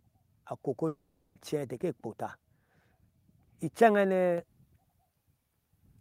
akokote, acee ete ke gbota incdhane